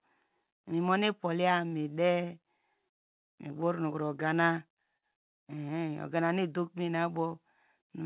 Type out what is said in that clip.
mumo ipoliyimide mi bor nu ogana, ogana nu edo kumen